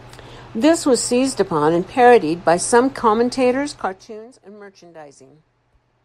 This was seized upon and parodied by some commentators, cartoons, and merchandising.